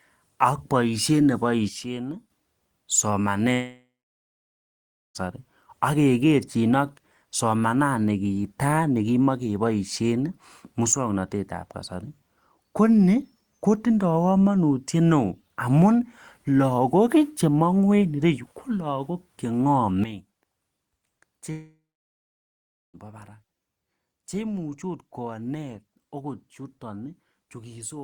kasari ak.nebo keny KO ni kotinye kamanutiet neo eng lakok chetinye neo amun